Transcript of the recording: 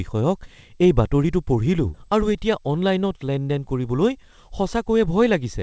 বিষয়ক এই বাতৰিটো পঢ়িলোঁ আৰু এতিয়া অনলাইনত লেনদেন কৰিবলৈ সঁচাকৈয়ে ভয় লাগিছে।